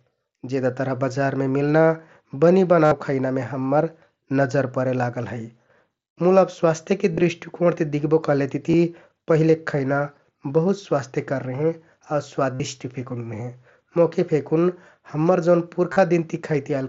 । जेदा तरह बजारमे मिल्ना बनि बनाउ खैनामे हम्मर नजर परे लागल है । मुल अब स्वास्थ्यके दृष्‍टिकोण तिति दिख्बो कहलेतिति पहिलेक खैना बहुत स्वास्थ्यकर रेहें आउ स्वादिष्ट फेकुन रेहें । मोहके फेकुन हम्मर जौन पुर्खादिनति खैति आइल